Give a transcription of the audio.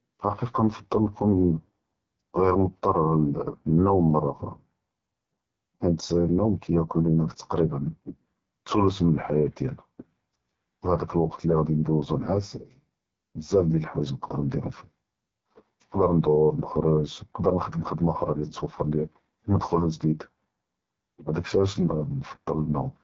פי אלחקיקה נפדל נכון ע’יר מצטר ללנום מרה אח’רה, חית אלנום כיאכל לינא תקְרִיבַּאן אלתלת’ דיאל מן אלחיאה דיאלנא, ו האדאכ אלוקת לי ראדי נדוזו נעאסין, בזאף דיאל אלחואיג’ נקדר נדירהם, פ, נקדר נדור נخرج נקדר נח’דמא ח’דמא וחדח’רא לי תוופּרלי מדח’ול ג’דיד, האדאכ שי עלאש נ